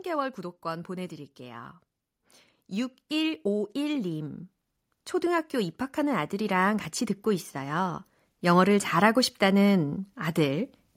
3개월 구독권 보내드릴게요. 6151님. 초등학교 입학하는 아들이랑 같이 듣고 있어요. 영어를 잘하고 싶다는 아들.